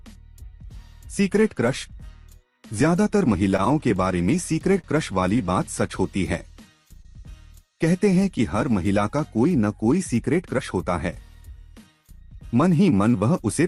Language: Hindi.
सीक्रेट क्रश ज्यादातर महिलाओं के बारे में सीक्रेट क्रश वाली बात सच होती है कहते हैं कि हर महिला का कोई न कोई सीक्रेट क्रश होता है मन ही मन वह उसे